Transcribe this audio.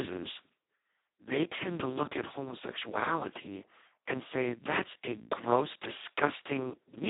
Jesus, they tend to look at homosexuality and say that's a gross, disgusting,